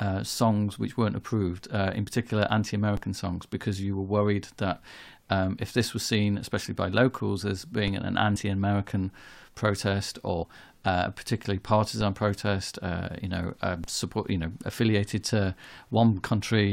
uh, songs which weren't approved, uh, in particular anti-American songs, because you were worried that um, if this was seen, especially by locals, as being an anti-American protest or uh, particularly partisan protest, uh, you know, support, you know, affiliated to one country,